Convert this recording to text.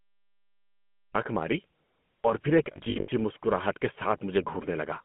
آنکھ ماری اور پھر ایک عجیب سی مسکراہٹ کے ساتھ مجھے گھورنے لگا۔